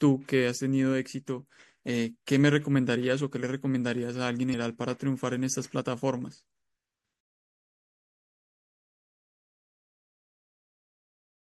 tú que has tenido éxito, eh, ¿qué me recomendarías o qué le recomendarías a alguien general para triunfar en estas plataformas?